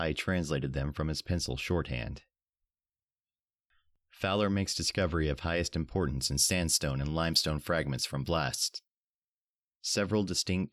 translated them from his pencil shorthand. Fowler makes discovery of highest importance in sandstone and limestone fragments from blast. Several distinct